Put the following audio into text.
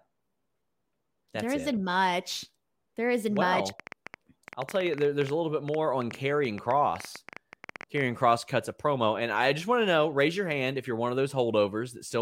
That's there isn't it. much. There isn't well, much. I'll tell you, there, there's a little bit more on Karrion Kross. Karrion Kross cuts a promo, and I just want to know: raise your hand if you're one of those holdovers that still